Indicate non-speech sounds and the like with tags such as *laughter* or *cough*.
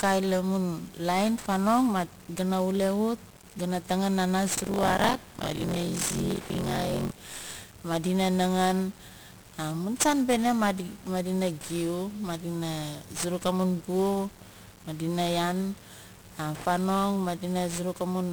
*unintelligible* line fanong gana wulewut gana taangin nana surugu karik madina *unintelligible* fingaaing madina nangaan amun saan bene madina giu madina suruk amun bu madina yaan fanong madina suruk amun